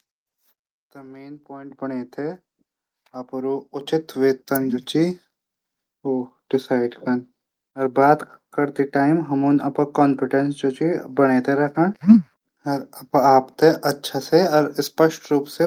अनुभव main points बणै थै। अपडू उचित वेतन जू च डिसाडिड कन बात करदा टाइम कान्फिडैस बणै थै रखण और अपड आप थै अछा रूप मा